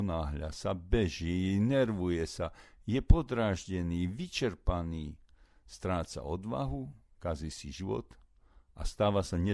ponáhľa sa, beží, nervuje sa, je podráždený, vyčerpaný, stráca odvahu, kazí si život a stáva sa